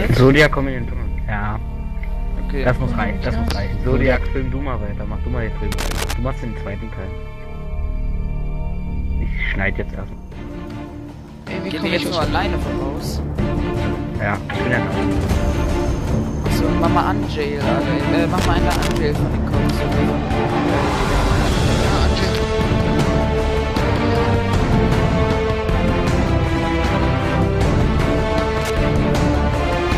nicht? Zodiac komm in den Tunnel. Ja. Okay. Das muss reichen, das muss reichen. Zodiac, film du mal weiter, mach du mal den Film weiter. Du machst den zweiten Teil. Ich schneide jetzt erstmal. Ey, wir Geht kommen jetzt nur schon? alleine voraus. Ja, ich bin ja noch. Achso, mach mal Unjail, Alter. Äh, mach mal einer Unjail von den Codes oder so.